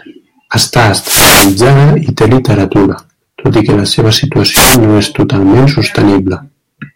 Està estandarditzada i té literatura, tot i que la seva situació no és totalment sostenible.